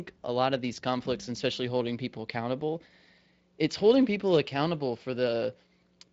a lot of these conflicts especially holding people accountable it's holding people accountable for the